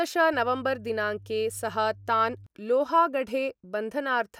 नवम्बर् दिनाङ्के, सः तान् लोहागढे बन्धनार्थं